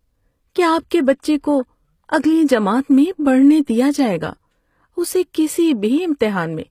کہ آپ کے بچے کو اگلی جماعت میں بڑھنے دیا جائے گا۔ اسے کسی بھی امتحان میں